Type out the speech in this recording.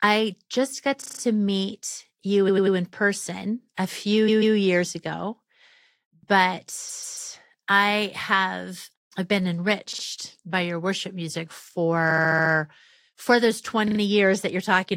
I just got to meet you in person a few years ago, but I have I've been enriched by your worship music for for those 20 years that you're talking